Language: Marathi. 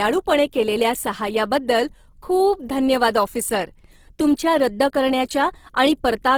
दयाळूपणे केलेल्या सहाय्याबद्दल खूप धन्यवाद ऑफिसर, तुमच्या रद्द करण्याच्या आणि